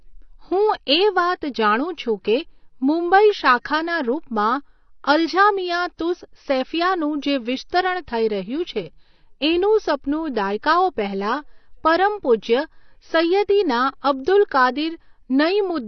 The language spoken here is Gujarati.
હું એ વાત જાણું છું કે મુંબઈ શાખાના રૂપમાં અલજામિઆ તુસ સૈફિયાનું જે વિસ્તરણ થઈ રહ્યું છે, એનું સપનું દાયકાઓ પહેલા પરમ પૂજ્ય સૈયદિના અબ્દુલકાદિર નઈમુદ્દીન